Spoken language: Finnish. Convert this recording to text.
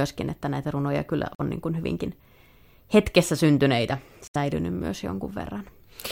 myöskin, että näitä runoja kyllä on niin kuin hyvinkin – hetkessä syntyneitä säilynyt myös jonkun verran.